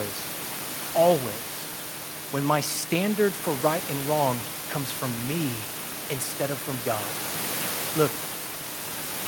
always, always, when my standard for right and wrong comes from me instead of from God. Look,